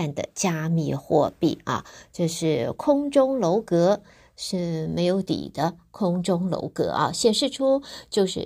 的加密货币啊，这是空中楼阁，是没有底的空中楼阁啊！显示出就是